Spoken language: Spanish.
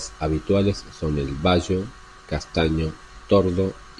habituales son el bayo, castaño, tordo